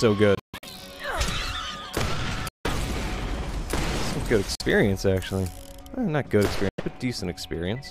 so good. Some good experience, actually. Eh, not good experience, but decent experience.